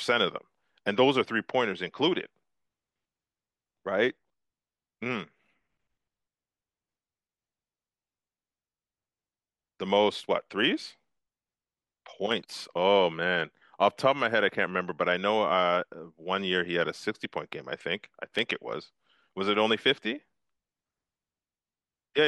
of them. And those are three-pointers included, right? Mm, the most, what, threes? Points. Oh man. Off the top of my head, I can't remember, but I know uh one year he had a 60 point game, I think. I think it was. Was it only 50? Yeah,